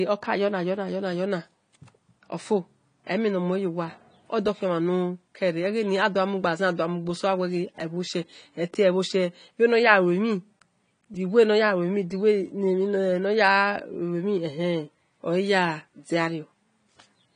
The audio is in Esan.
okayo-na-yo-na-yo-na ofo amie nor mue yo wu odokhion mhan nor kere egheni adoghe mu gba zen adogho mu gbo so aweghe ebho shie ete ebho shie bhinoya lue mhi eleya diario.